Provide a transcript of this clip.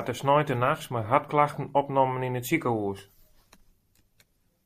de sneintenachts mei hartklachten opnommen yn it sikehûs.